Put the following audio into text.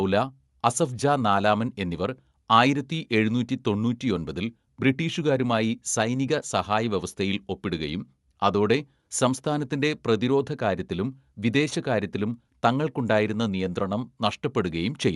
അസഫ് ജാ നാലാമൻ എന്നിവർ ആയിരത്തി എഴുന്നൂറ്റി തൊണ്ണൂറ്റിയൊമ്പതില്‍ ബ്രിട്ടീഷുകാരുമായി സൈനികസഹായവ്യവസ്ഥയിൽ ഒപ്പിടുകയും അതോടെ സംസ്ഥാനത്തിൻ്റെ പ്രതിരോധകാര്യത്തിലും വിദേശകാര്യത്തിലും തങ്ങൾക്കുണ്ടായിരുന്ന നിയന്ത്രണം നഷ്ടപ്പെടുകയും ചെയ്തു.